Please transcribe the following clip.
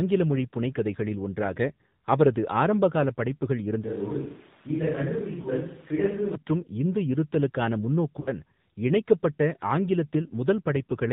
ஆங்கில மொழி புனைகதைகளில் ஒன்றாக அவரது ஆரம்பகால படைப்புகள் இருந்ததோடு, இந்த கண்டுபிடிப்புடன், கிழக்கு மற்றும் இந்து இருத்தலுக்கான முன்னோக்குடன் இணைக்கப்பட்ட ஆங்கிலத்தில் முதல் படைப்புகளை